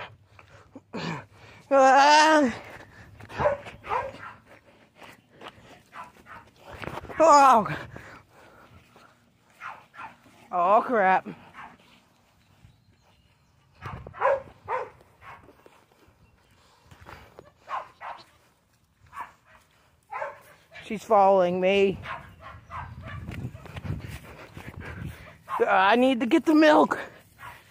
Ah! oh. Oh, crap. She's following me. I need to get the milk.